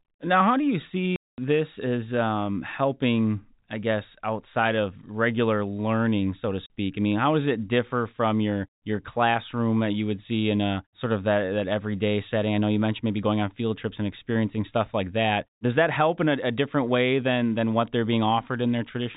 Now, how do you see this as um, helping, I guess, outside of regular learning, so to speak? I mean, how does it differ from your, your classroom that you would see in a sort of that, that everyday setting? I know you mentioned maybe going on field trips and experiencing stuff like that. Does that help in a, a different way than, than what they're being offered in their traditional